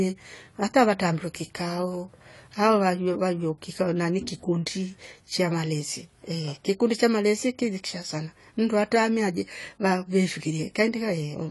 wata varta mbreke kao hao walio walio kifa unani kikundi cha malezi ehh kikundi cha malezi kiliksha sana mndua atamia aje na vemfekirie kandiva ye